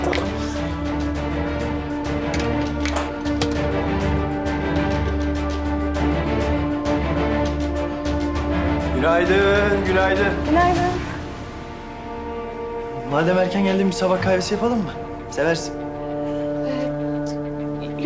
Günaydın, günaydın. Günaydın. Madem erken geldin bir sabah kahvesi yapalım mı? Seversin. Ee,